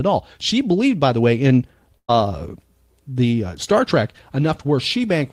at all. She believed, by the way, in uh, the uh, Star Trek enough to where she